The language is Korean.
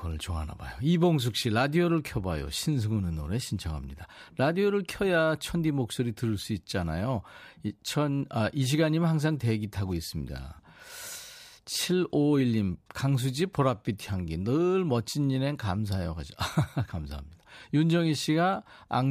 을 좋아하나 봐요. 이봉숙 씨, 라디오를 켜봐요. 신승훈의 노래 신청합니다. 라디오를 켜야 천디 목소리 들을 수 있잖아요. 이, 천, 아, 이 시간이면 항상 대기 타고 있습니다. 7551님, 강수지 보랏빛 향기. 늘 멋진 일행 감사해요. 가죠. 아, 감사합니다. 윤정희 씨가